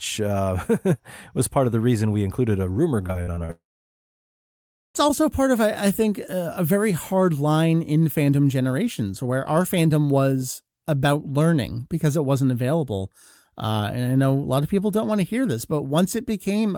which uh, was part of the reason we included a rumor guide on our also part of, I, I think, uh, a very hard line in fandom generations where our fandom was about learning because it wasn't available. Uh, and I know a lot of people don't want to hear this, but once it became